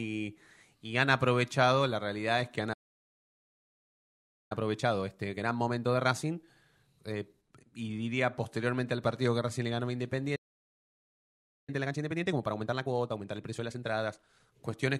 y, han aprovechado, la realidad es que han aprovechado este gran momento de Racing eh, y diría posteriormente al partido que Racing le ganó a Independiente en la cancha Independiente como para aumentar la cuota, aumentar el precio de las entradas, cuestiones